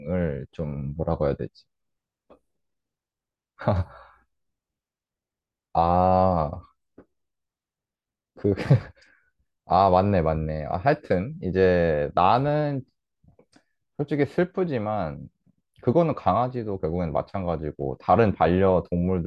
좀 뭐라고 해야 되지? 아, 그 아, 맞네, 맞네. 아, 하여튼, 이제 나는 솔직히 슬프지만, 그거는 강아지도 결국엔 마찬가지고, 다른 반려동물들도